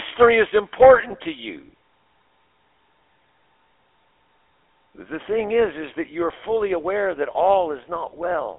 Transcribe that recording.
History is important to you. The thing is is that you're fully aware that all is not well.